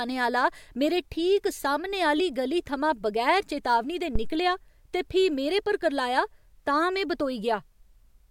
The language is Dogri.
चलाने आह्‌ला मेरे ठीक सामने आह्‌ली इक ग'ली थमां बगैर चेतावनी दे निकलेआ ते फ्ही मेरे पर करलाया तां में बतोई गेआ।